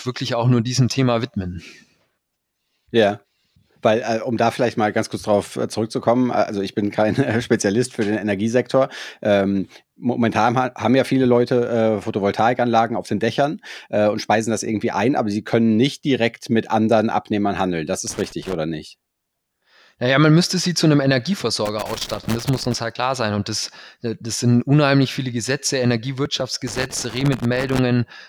wirklich auch nur diesem Thema widmen. Ja. Weil, äh, um da vielleicht mal ganz kurz drauf äh, zurückzukommen, äh, also ich bin kein Spezialist für den Energiesektor. Ähm, momentan haben ja viele Leute äh, Photovoltaikanlagen auf den Dächern und speisen das irgendwie ein, aber sie können nicht direkt mit anderen Abnehmern handeln. Das ist richtig, oder nicht? Naja, man müsste sie zu einem Energieversorger ausstatten, das muss uns halt klar sein. Und das, äh, das sind unheimlich viele Gesetze, Energiewirtschaftsgesetz, Remitmeldungen.